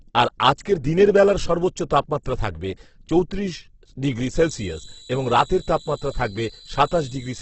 আর আজকের দিনের বেলার সর্বোচ্চ তাপমাত্রা থাকবে চৌত্রিশ সেলসিয়াস এবং রাতের তাপমাত্রা থাকবে সাতাশ ডিগ্রি